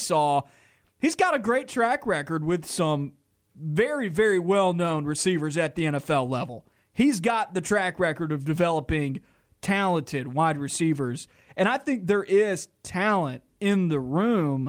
Kiesau. He's got a great track record with some very, very well known receivers at the NFL level. He's got the track record of developing talented wide receivers. And I think there is talent in the room